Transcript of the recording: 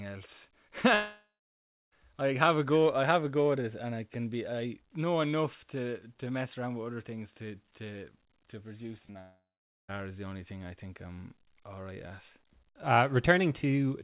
else. I have a go. I have a go at it, and I can be. I know enough to to mess around with other things to to to produce in that. guitar is the only thing I think I'm all right at uh, returning to